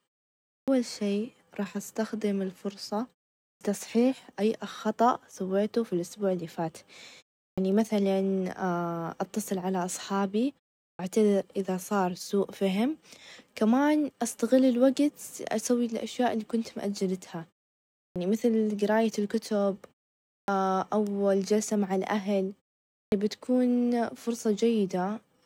أول شي راح استخدم الفرصة لتصحيح أي خطأ سويته في الأسبوع اللي فات ،يعني مثلا أتصل على أصحابي، وأعتذر إذا صار سوء فهم ،كمان استغل الوقت أسوي الأشياء اللي كنت مأجلتها يعني مثل: قراية الكتب أو الجلسة مع الأهل ، بتكون فرصة جيدة